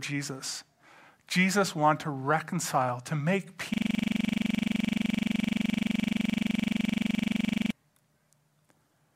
Jesus. Jesus wanted to reconcile, to make peace